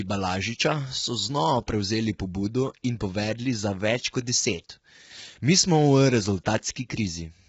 Balažiča, so znova prevzeli pobudo in povedli za več kot deset: 'Mi smo v rezultatski krizi.